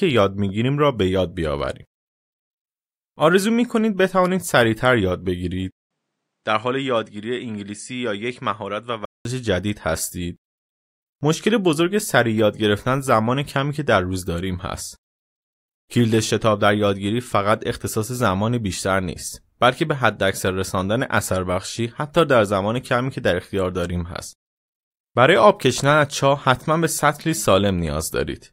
که یاد میگیریم را به یاد بیاوریم آرزو میکنید بتوانید سریعتر یاد بگیرید در حال یادگیری انگلیسی یا یک مهارت و ورزش جدید هستید مشکل بزرگ سریع یاد گرفتن زمان کمی که در روز داریم هست کلید شتاب در یادگیری فقط اختصاص زمان بیشتر نیست بلکه به اکثر رساندن اثر بخشی حتی در زمان کمی که در اختیار داریم هست برای آب کشیدن از چاه حتما به سطلی سالم نیاز دارید.